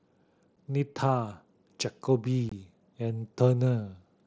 Nita Jacoby and Turner